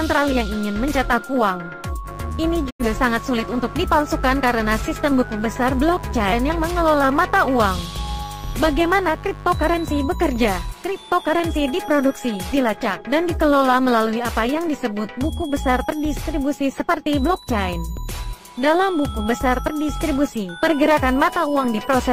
sentral yang ingin mencetak uang. Ini juga sangat sulit untuk dipalsukan karena sistem buku besar blockchain yang mengelola mata uang. Bagaimana cryptocurrency bekerja? Cryptocurrency diproduksi, dilacak, dan dikelola melalui apa yang disebut buku besar pendistribusi seperti blockchain. Dalam buku besar pendistribusi, pergerakan mata uang diproses